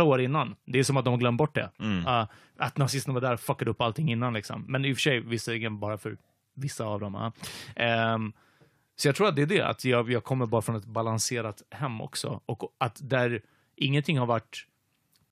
år innan. Det är som att de har glömt bort det. Mm. Uh, att nazisterna var där och fuckade upp allting innan. Liksom. Men i och för sig, visserligen bara för vissa av dem. Uh. Um, så jag tror att det är det, att jag, jag kommer bara från ett balanserat hem också. Och att där ingenting har varit